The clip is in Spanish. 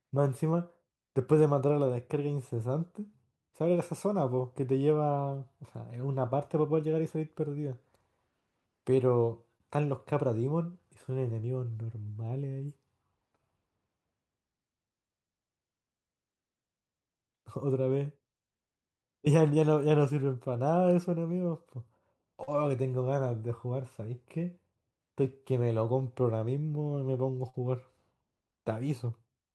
Más encima, después de matar a la descarga incesante, se esa zona, po, que te lleva, o sea, es una parte para poder llegar y salir perdido. Pero están los Capra Demon y son enemigos normales ahí. Otra vez. Ya, ya no, ya no sirven para nada esos enemigos. po. Oh, que tengo ganas de jugar, ¿sabéis qué? Estoy que me lo compro ahora mismo y me pongo a jugar. Te aviso.